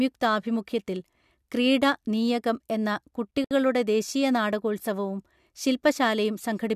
സംയുക്താഭിമുഖ്യത്തിൽ ക്രീഡ നീയകം എന്ന കുട്ടികളുടെ ദേശീയ നാടകോൽസവവും ശിൽപ ശാലയും